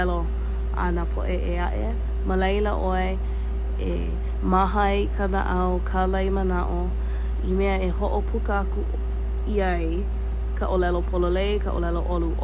ʻōlelo a nā poʻe e aʻe, ma laila ʻoe e maha ai ka naʻau, kālai manaʻo, i mea e hoʻopuka ʻia ai ka ʻōlelo pololei, ka ʻōlelo ʻoluʻolu.